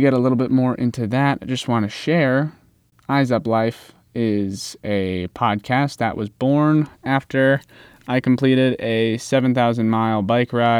get a little bit more into that, I just want to share Eyes Up Life is a podcast that was born after I completed a 7,000 mile bike ride